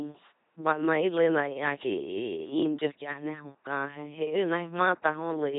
ba ‘néé’ y lyna e ín dxó kiä’jná kä je üna je jmáá tá jö lýý’